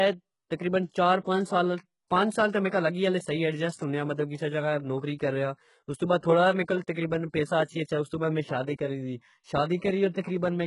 تقریبن چار پنج سال نال پنج سال تہ مکہ لگ ای لہ مطلب کسہ جگہ ایڈجسٹ ہون لگہ نوکرنیو استو بعد تھوڑا جا پیسا اچھی گچھہ استو بعد میں شادی کری دی, شادی کری تہ تقریبن میں